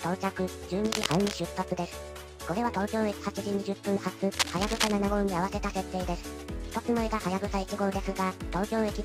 到着、12時半に出発です。これは東京駅8時20分発、はやぶさ7号に合わせた設定です。一つ前がはやぶさ1号ですが、東京駅